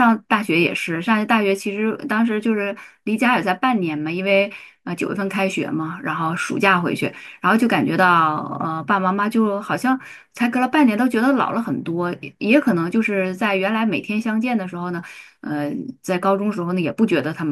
上大学也是，上大学其实当时就是离家也在半年嘛，因为呃九月份开学嘛，然后暑假回去，然后就感觉到呃爸爸妈妈就好像才隔了半年都觉得老了很多，也也可能就是在原来每天相见的时候呢，呃在高中时候呢也不觉得他